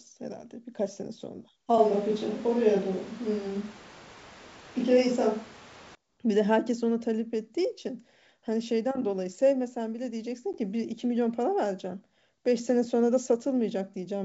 herhalde birkaç sene sonra. Almak için oraya doğru. Hmm. Bir kere insan Bir de herkes ona talep ettiği için hani şeyden dolayı sevmesen bile diyeceksin ki bir iki milyon para vereceğim. beş sene sonra da satılmayacak diyeceğim